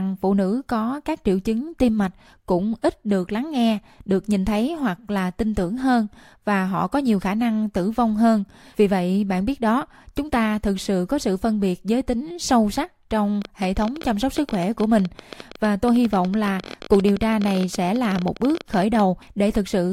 phụ nữ có các triệu chứng tim mạch cũng ít được lắng nghe, được nhìn thấy hoặc là tin tưởng hơn và họ có nhiều khả năng tử vong hơn. Vì vậy, bạn biết đó, chúng ta thực sự có sự phân biệt giới tính sâu sắc trong hệ thống chăm sóc sức khỏe của mình và tôi hy vọng là cuộc điều tra này sẽ là một bước khởi đầu để thực sự